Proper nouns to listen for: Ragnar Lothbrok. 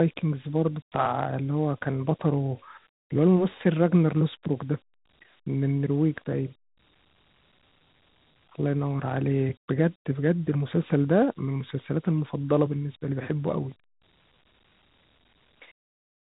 فايكنجز برضو بتاع اللي هو كان بطله اللي هو الممثل راجنر لوسبروك ده من النرويج باين الله ينور عليك بجد بجد المسلسل ده من المسلسلات المفضله بالنسبه لي بحبه قوي